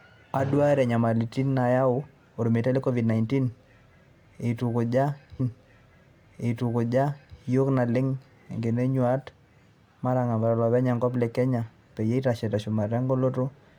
"Aduuare nyamalitin nayaua olmeitai le Covid-19, eitukuja iyiook naleng enkeno o yieunat naatangamatia ilopeny enkop le Kenya peyie eitashe teshumata egoloto